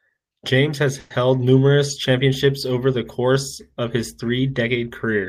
James has held numerous championships over the course of his three-decade career.